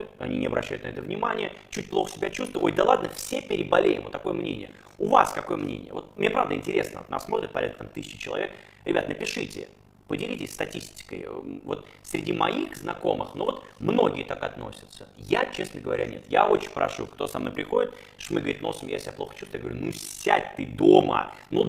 они не обращают на это внимания, чуть плохо себя чувствуют. Ой, да ладно, все переболеем. Вот такое мнение. У вас какое мнение? Вот мне правда интересно, вот нас смотрит порядка там, тысячи человек. Ребят, напишите, поделитесь статистикой. Эм, вот среди моих знакомых, ну вот многие так относятся. Я, честно говоря, нет. Я очень прошу, кто со мной приходит, шмыгает носом, я себя плохо чувствую, я говорю, ну сядь ты дома. Ну